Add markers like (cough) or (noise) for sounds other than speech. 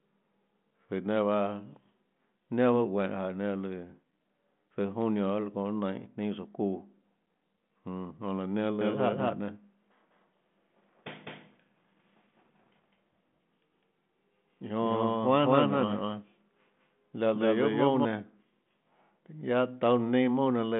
nénå zøhå nenã bahâ nenà guenhå jáhã nénâ lùã zøhå junio çounã nainhå jnínâ tsouã çuuã mm jonã laã nenã lùã guiohà jáhã nénâ (noise) iã jonã juanhà jnanà nionê láhã lùã guiohà mounà nénâ guiaâ toúnâ neinâ mounà nénâ lùã